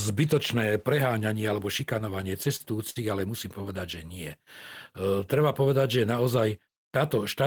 zbytočné preháňanie alebo šikanovanie cestujúcich, ale musím povedať, že nie. Treba povedať, že naozaj táto